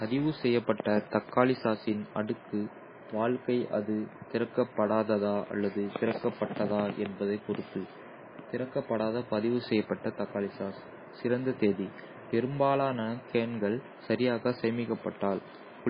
பதிவு செய்யப்பட்ட தக்காளி சாஸின் அடுக்கு வாழ்க்கை அது திறக்கப்படாததா அல்லது திறக்கப்பட்டதா என்பதைப் பொறுத்தது. திறக்கப்படாத பதிவு செய்யப்பட்ட தக்காளி சாஸ்: சிறந்த தேதி: பெரும்பாலான கேன்கள் சரியாக சேமிக்கப்பட்டால்